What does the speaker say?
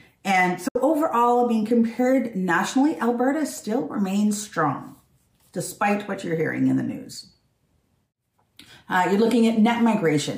And so overall, being compared nationally, Alberta still remains strong, despite what you're hearing in the news. Uh, you're looking at net migration.